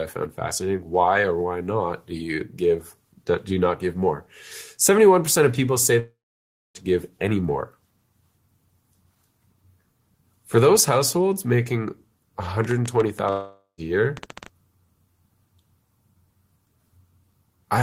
I found fascinating, why or why not do you give do you not give more? Seventy one percent of people say to give any more. For those households making one hundred twenty thousand a year, I